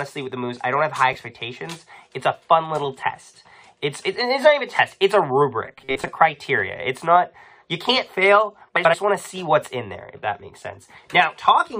honestly, with the Moose. I don't have high expectations. It's a fun little test. It's, it, it's not even a test. It's a rubric. It's a criteria. It's not, you can't fail, but I just want to see what's in there, if that makes sense. Now, talking